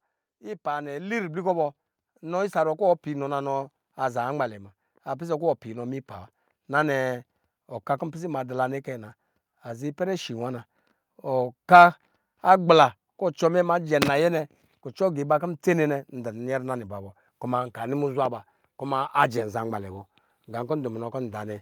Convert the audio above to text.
ipa nɛ li bible kɔ bɔ nɔ isa ruwɔ kɔ ɔ paa inɔ na nɔ azaa inɔ nmalɛ muna apis kɔ ɔ paa mipa wa. Na nɛɛ ɔka kɔ npisɛ ma dula nɛ kɛ nɛ na, azaa ipɛrɛ shi nwana ɔka agbla kɔ ɔsɔ mɛ ma ma jɛn nayɛ nɛ kucɔ agiba kɔ ndu tsene nɛ ndu nyɛrina niba ba kuma nka nimu zwa ba kuma anjɛn dɔ za nmalɛ bɔ. Nga kɔ ndɔ munɔ kɔ nda nɛ.